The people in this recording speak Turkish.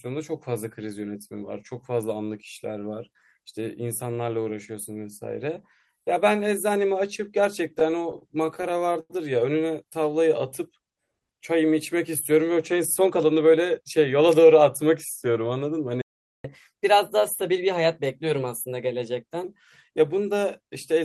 çok fazla kriz yönetimi var. Çok fazla anlık işler var. İşte insanlarla uğraşıyorsun vesaire. Ya ben eczanemi açıp gerçekten o makara vardır ya önüne tavlayı atıp çayımı içmek istiyorum ve o çayın son kalanını böyle şey yola doğru atmak istiyorum anladın mı? Hani biraz daha stabil bir hayat bekliyorum aslında gelecekten. Ya bunu da işte